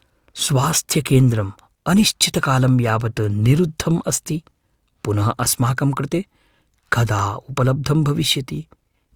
स्वास्थ्यकेन्द्रम् अनिश्चितकालं यावत् निरुद्धम् अस्ति, पुनः अस्माकं कृते कदा उपलब्धं भविष्यति